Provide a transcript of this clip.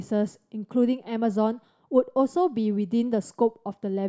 places including Amazon would also be within the scope of the